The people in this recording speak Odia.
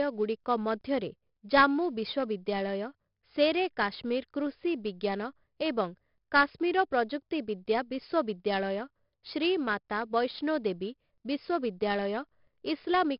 ମଧ୍ୟରେ ଜାମ୍ମୁ ବିଶ୍ୱବିଦ୍ୟାଳୟ, ଶେର୍‌ଏକାଶ୍ମୀର କୃଷି ବିଜ୍ଞାନ ଏବଂ କାଶ୍ମୀର ପ୍ରଯୁକ୍ତି ବିଦ୍ୟା ବିଶ୍ୱବିଦ୍ୟାଳୟ, ଶ୍ରୀ ମାତା ବୈଷ୍ଣୋ ଦେବୀ ବିଶ୍ୱବିଦ୍ୟାଳୟ, ଇସ୍‌ଲାମିକ